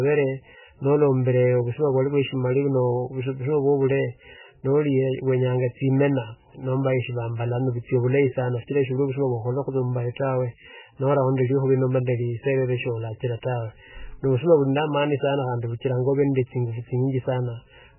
omabele norombele obusuma bwoli bwe shimoli buno noli oenyanga tsimena nomba eshivambala nobutsia bulahi sana sichira sibuli tsa obusuma bwa okhorakho ombayo tawe. No raha lixhubi nende liseoebe surachila faure. Na husuma huli namani sana khandi butsiranga. Obi nenda tsingufu tsinyinyi sana